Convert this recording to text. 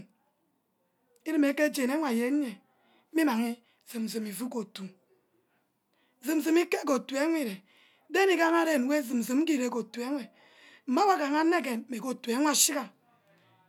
ureime ke jení awa yen mme mmang zoom zoom ufu ke otu zoom zoom ítte ke otu ewe íre ren ígaha ren wey zoom zoom ngi rearer ke otu ewe mma awo agaha enegene ame ke otu ewe ashigang